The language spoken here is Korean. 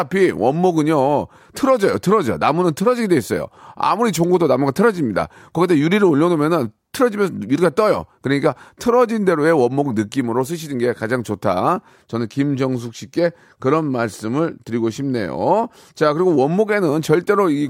어차피 원목은요 틀어져요, 틀어져요. 나무는 틀어지게 돼 있어요. 아무리 종고도 나무가 틀어집니다. 거기다 유리를 올려놓으면은 틀어지면서 유리가 떠요. 그러니까 틀어진 대로의 원목 느낌으로 쓰시는 게 가장 좋다. 저는 김정숙 씨께 그런 말씀을 드리고 싶네요. 자, 그리고 원목에는 절대로 이